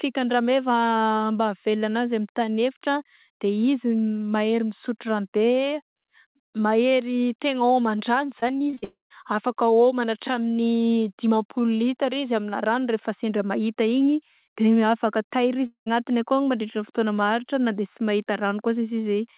Fikan-drameva mba havelogna anazy amy tany efitra de izy mahery misotro rano be; mahery tegna hôman-drano zany izy afaka hômagna atramin'ny dimapolo litra izy aminà ragno rehefa sendra maita igny de afaka tahiriziny agnatiny akao igny mandritra ny fotoagna maharitra na de tsy mahita rano kô za z- izy